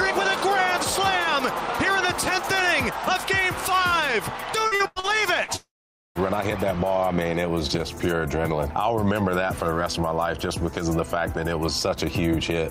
beginning of game five. Do you believe it? When I hit that ball, I mean, it was just pure adrenaline. I'll remember that for the rest of my life just because of the fact that it was such a huge hit.